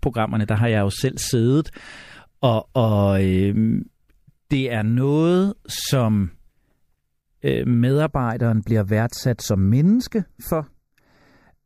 magtprogrammerne, der har jeg jo selv siddet og, og øh, det er noget, som øh, medarbejderen bliver værdsat som menneske for,